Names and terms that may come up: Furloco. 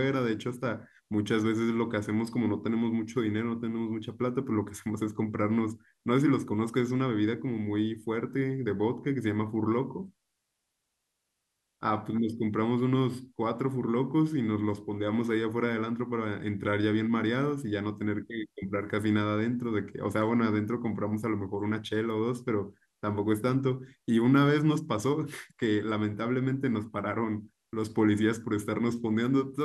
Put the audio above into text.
De hecho, hasta... Muchas veces lo que hacemos, como no tenemos mucho dinero, no tenemos mucha plata, pues lo que hacemos es comprarnos, no sé si los conozcas, es una bebida como muy fuerte de vodka que se llama Furloco. Ah, pues nos compramos unos cuatro furlocos y nos los pondeamos ahí afuera del antro para entrar ya bien mareados y ya no tener que comprar casi nada adentro de que, o sea, bueno, adentro compramos a lo mejor una chela o dos, pero tampoco es tanto. Y una vez nos pasó que lamentablemente nos pararon los policías por estarnos pondeando, to-